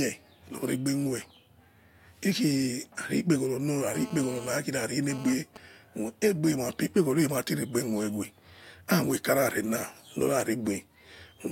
mie loregbe khue ikhi rai ekpehoro khari ekpeghoro khairi kheme egbe mati khuevhue. Ai maka lara rela lokhor regbe